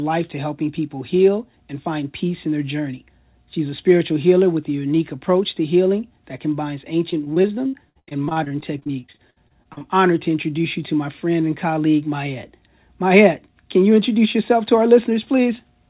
life to helping people heal and find peace in their journey. She's a spiritual healer with a unique approach to healing that combines ancient wisdom and modern techniques. I'm honored to introduce you to my friend and colleague, Mayet. Mayet, can you introduce yourself to our listeners, please?